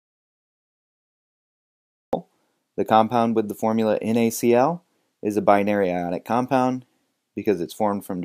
example, the compound with the formula NaCl is a binary ionic compound because it's formed from